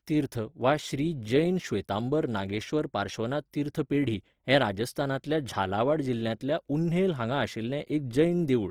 तीर्थ वा श्री जैन श्वेतांबर नागेश्वर पार्श्वनाथ तीर्थ पेढी हें राजस्थानांतल्या झालावाड जिल्ह्यांतल्या उन्हेल हांगा आशिल्लें एक जैन देवूळ.